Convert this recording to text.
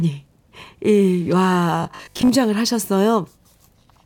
아니, 이, 와, 김장을 하셨어요?